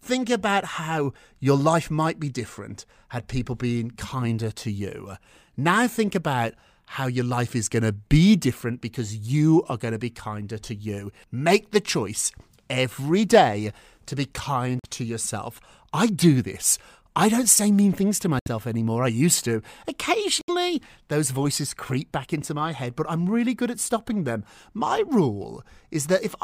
Think about how your life might be different had people been kinder to you. Now think about how your life is going to be different because you are going to be kinder to you. Make the choice every day to be kind to yourself. I do this. I don't say mean things to myself anymore. I used to. Occasionally, those voices creep back into my head, but I'm really good at stopping them. My rule is that if